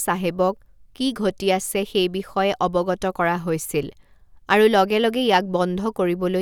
চাহেবক কি ঘটি আছে সেই বিষয়ে অৱগত কৰা হৈছিল আৰু লগে লগে ইয়াক বন্ধ কৰিবলৈ